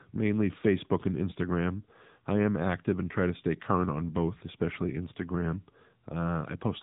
mainly Facebook and Instagram. I am active and try to stay current on both, especially Instagram. Uh, I post